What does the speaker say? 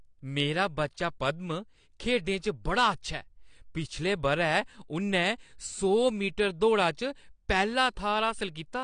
मेरा बच्चा पद्‌म खेढें च बड़ा अच्छा ऐ। पिछले बʼरै उन्नै सौ मीटर दौड़ा च पैह्‌ला थाह्‌र हासल कीता।